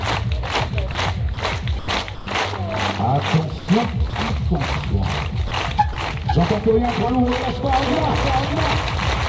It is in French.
Attention, attention. J'entends plus rien, Pralou, on ne lâche pas, on y va.